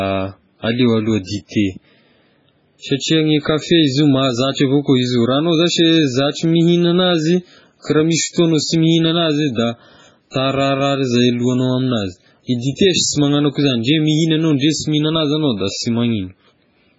aleo aloha dite satria ny kafe izy io mahazatry avao koa izy io, raha agnao zashy zatry mihignana azy koa raha misy fotoa agnao sy mihignana azy da ta hararirary zay lohagnao aminazy, e dite sy magnanao akoa zagny ndre mihignana agnao ndre sy mihignana azy agnao da sy magnino, dite.